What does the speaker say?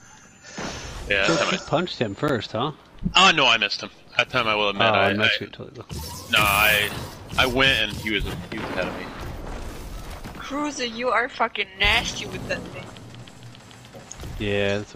Yeah, time I... punched him first, huh? Oh no, I missed him. That time I will admit. Oh, I, I missed I, totally. No, I, I went and he was he was ahead of me. Cruiser, you are fucking nasty with that thing. Yeah, that's